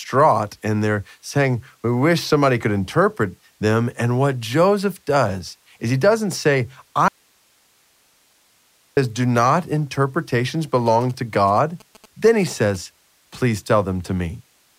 distraught, and they're saying, We wish somebody could interpret them. And what Joseph does is he doesn't say, I says, Do not interpretations belong to God? Then he says, Please tell them to me.